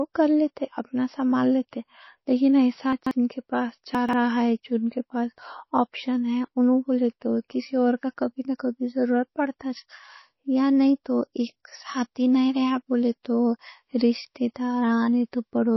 کر لیتے، اپنا سامان لیتے۔ لیکن ایسا جن کے پاس چارہ ہے، جن کے پاس آپشن ہے، انہوں بولے تو کسی اور کا کبھی نہ کبھی ضرورت پڑتا ہے۔ یا نہیں تو ایک ساتھی نہیں رہا بولے تو، رشتےدار، نہیں تو